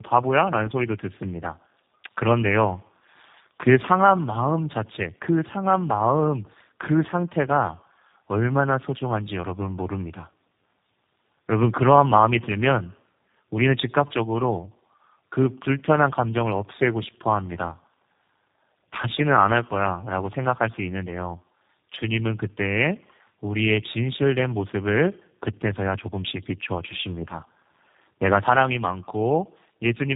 바보야? 라는 소리도 듣습니다. 그런데요, 그 상한 마음 자체, 그 상한 마음, 그 상태가 얼마나 소중한지 여러분 모릅니다. 여러분, 그러한 마음이 들면 우리는 즉각적으로 그 불편한 감정을 없애고 싶어 합니다. 다시는 안 할 거야 라고 생각할 수 있는데요. 주님은 그때 우리의 진실된 모습을 그때서야 조금씩 비추어 주십니다. 내가 사랑이 많고 예수님을